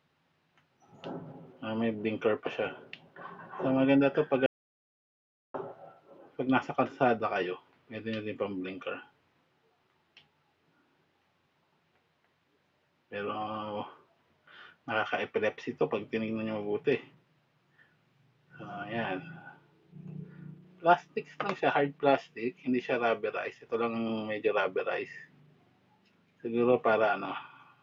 Ah, may blinker pa siya. So, maganda to pag pag nasa kalsada kayo, meron nyo din pang blinker. Pero, Nakaka-epilepsy to pag tinignan nyo mabuti. So, ah, ayan. Plastics lang siya, hard plastic. Hindi siya rubberized. Ito lang medyo rubberized. Siguro para ano,